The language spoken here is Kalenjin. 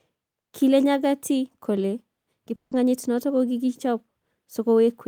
Kile Nyantakyi kole kiptanganyit noto kikichop so kewechowech